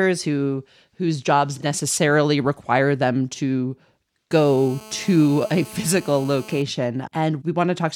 who whose jobs necessarily require them to go to a physical location. And we want to talk to